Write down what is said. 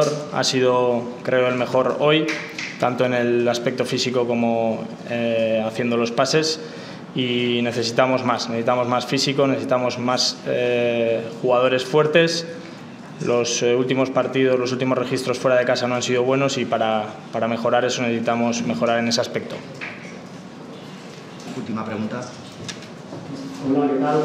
ha sido creo el mejor hoy, tanto en el aspecto físico como eh, haciendo los pases y necesitamos más, necesitamos más físico, necesitamos más eh, jugadores fuertes. Los eh, últimos partidos, los últimos registros fuera de casa no han sido buenos y para, para mejorar eso necesitamos mejorar en ese aspecto. Última pregunta. Hola, ¿qué tal?